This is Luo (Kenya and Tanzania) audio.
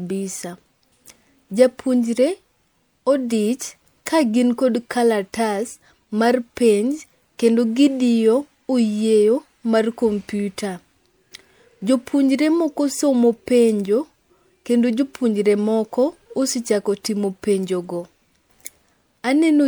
kabisa. Japuonjre odich kagin kod kalatas mar penj kendo gidiyo oyieyo mar kompiuta. Jopuonjre moko somo penjo kendo jopuonjre moko osechako timo penjogo. Aneno